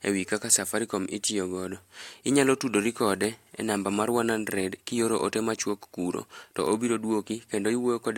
ewi kaka safaricom itiyo godo. Inyalo tudori kode e namba mar one hundred kioro ote machuok kuro to obiro duoki kendo iwuoyo kode